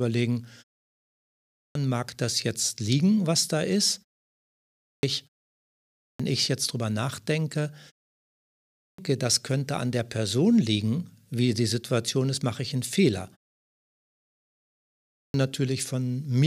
überlegen, mag das jetzt liegen, was da ist, ich, wenn ich jetzt drüber nachdenke, denke, das könnte an der Person liegen, wie die Situation ist, mache ich einen Fehler, natürlich von mir